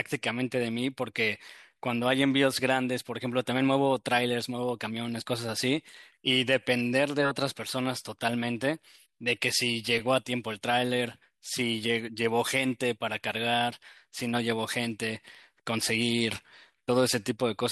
prácticamente de mí porque cuando hay envíos grandes, por ejemplo, también muevo trailers, muevo camiones, cosas así, y depender de otras personas totalmente, de que si llegó a tiempo el tráiler, si lle- llevó gente para cargar, si no llevó gente, conseguir. Todo ese tipo de cosas